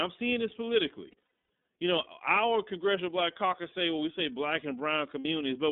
I'm seeing this politically, you know, our congressional black caucus say, well, we say black and brown communities, but